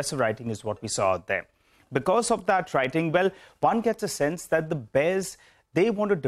aggressive writing is what we saw out there. Because of that writing, well, one gets a sense that the bears they want to